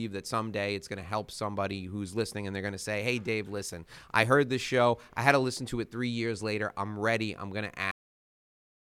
that someday it's going to help somebody who's listening and they're going to say, Hey, Dave, listen, I heard this show. I had to listen to it three years later. I'm ready. I'm going to act